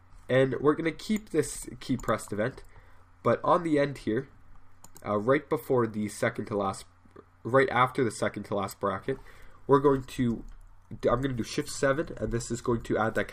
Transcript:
And we're going to keep this key pressed event, but on the end here, uh, right before the second to last, right after the second to last bracket, we're going to, I'm going to do shift 7, and this is going to add that